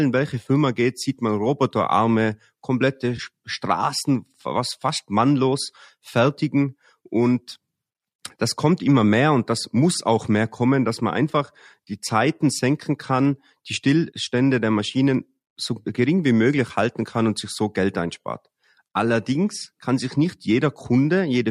in welche Firma geht, sieht man Roboterarme, komplette Straßen, was fast mannlos fertigen und das kommt immer mehr und das muss auch mehr kommen, dass man einfach die Zeiten senken kann, die Stillstände der Maschinen so gering wie möglich halten kann und sich so Geld einspart. Allerdings kann sich nicht jeder Kunde, jede